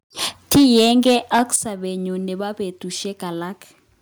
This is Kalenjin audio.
Tinyege ak sobeyun nebo betushek alak.